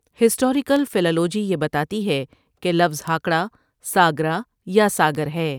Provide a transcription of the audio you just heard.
Historical philology یہ بتاتی ہے کہ لفظ ہاکڑہ ساگرا یا ساگر ہے۔